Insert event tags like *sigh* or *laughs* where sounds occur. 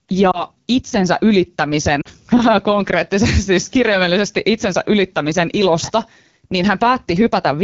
ja itsensä ylittämisen, *laughs* konkreettisesti siis kirjaimellisesti itsensä ylittämisen ilosta, niin hän päätti hypätä